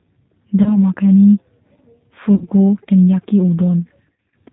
Dal Makhani Fugu and Yaki Udon